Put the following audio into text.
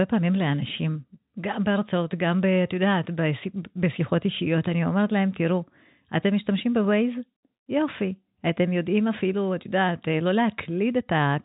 פעמים לאנשים, גם בהרצאות, גם, ב, את יודעת, בשיחות אישיות, אני אומרת להם, תראו, אתם משתמשים בווייז? יופי. אתם יודעים אפילו, את יודעת, אה, לא להקליד את